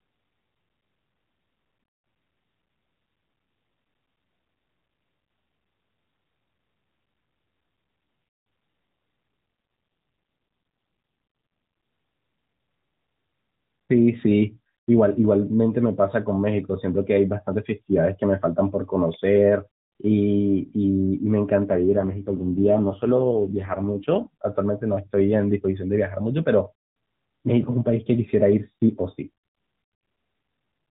Sí, sí. Igual, igualmente me pasa con México. Siento que hay bastantes festividades que me faltan por conocer y, y, y me encantaría ir a México algún día. No solo viajar mucho, actualmente no estoy en disposición de viajar mucho, pero México es un país que quisiera ir sí o sí.